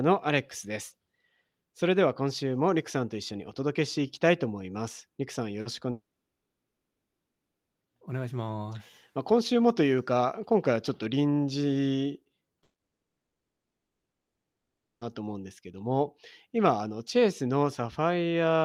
ーのアレックスです。それでは今週もリクさんと一緒にお届けしていきたいと思います。リクさん、よろしくおお願いします。まあ、今週もというか、今回はちょっと臨時と思うんですけども、今、あの、チェイスのサファイ